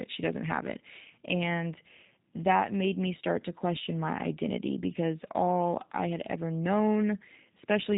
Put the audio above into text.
it. She doesn't have it. And that made me start to question my identity because all I had ever known, especially